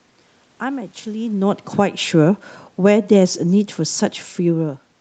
I'm actually not quite sure why there's a need for such furor